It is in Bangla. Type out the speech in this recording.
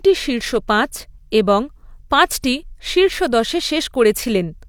শীর্ষ পাঁচ এবং পাঁচটি শীর্ষ দশে শেষ করেছিলেন।